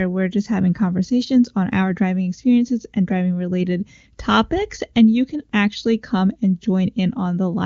we're just having conversations on our driving experiences and driving related topics. And you can actually come and join in on the